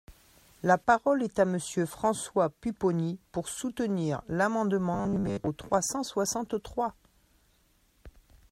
La parole est à Monsieur François Pupponi, pour soutenir l’amendement numéro trois cent soixante-trois.